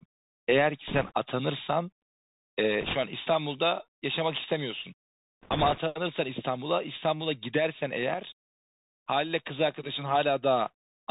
Eğer ki sen atanırsan e, şu an İstanbul'da yaşamak istemiyorsun. Ama atanırsan İstanbul'a, İstanbul'a gidersen eğer haliyle kız arkadaşın hala da